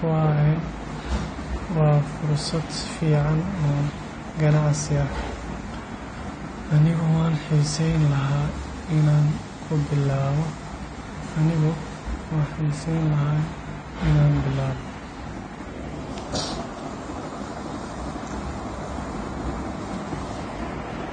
quail waa fursad fiican oo ganacsi. Anigu waan xiisayn lahaa inaan ku bilaabo.